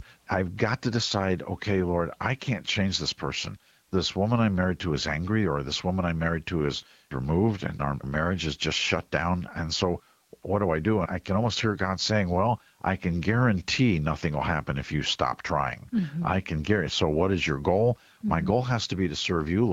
I've got to decide, okay, Lord, I can't change this person. This woman I'm married to is angry, or this woman I'm married to is removed, and our marriage is just shut down. And so what do I do? And I can almost hear God saying, Well, I can guarantee nothing will happen if you stop trying. Mm-hmm. I can guarantee. So, what is your goal? Mm-hmm. My goal has to be to serve you,